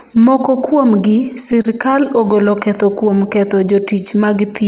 Moko kuomgi, sirkal ogolo ketho kuom ketho jotich mag